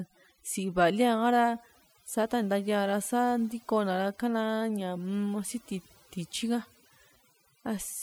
siva lia ra sa ta ntaya ña ra sa ntikona ña ra ka´na m siti tityi ka